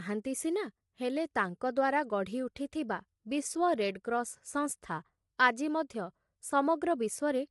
ନାହାଁନ୍ତି ସିନା, ହେଲେ ତାଙ୍କ ଦ୍ୱାରା ଗଢ଼ି ଉଠିଥିବା ବିଶ୍ୱ ରେଡ଼କ୍ରସ୍ ସଂସ୍ଥା ଆଜି ମଧ୍ୟ ସମଗ୍ର ବିଶ୍ୱରେ